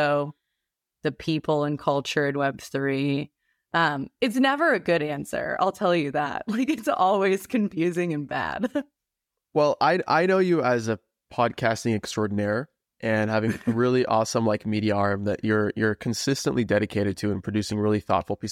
the people and culture in web3 um, it's never a good answer. I'll tell you that. Like it's always confusing and bad. well, I I know you as a podcasting extraordinaire and having a really awesome like media arm that you're you're consistently dedicated to and producing really thoughtful pieces